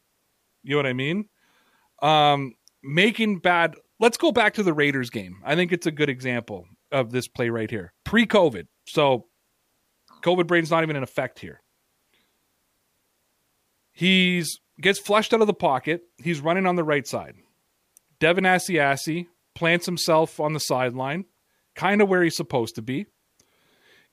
You know what I mean? Um, making bad. Let's go back to the Raiders game. I think it's a good example of this play right here, pre COVID. So, COVID brain's not even in effect here. He's gets flushed out of the pocket. He's running on the right side. Devin Asiasi plants himself on the sideline, kind of where he's supposed to be.